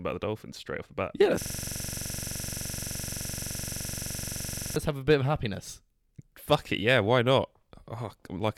about the Dolphins straight off the bat? Yeah, let's Let's have a bit of happiness. Fuck it, yeah. Why not? Oh, I'm like